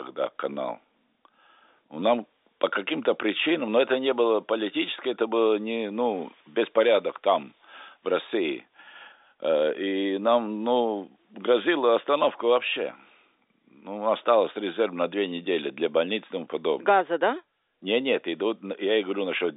тогда канал. Нам по каким-то причинам, но это не было политически, это было не, ну, беспорядок там, в России. Э, и нам, ну, грозила остановка вообще. Ну, осталось резерв на две недели для больниц и тому подобное. Газа, да? Не, нет, идут, я и говорю насчет